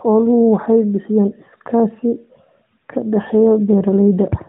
Xooluhu waxay bixiyaan iskaashi ka dhexeeya beeralayda.